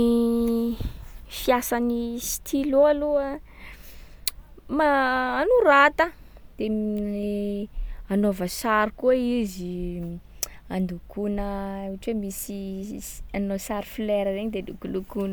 Gny fiasan’ny stylo aloha, ma- anorata. De anaova sary koa izy, andokoana ohatra hoe misy anao sary folera regny de lokolokoinao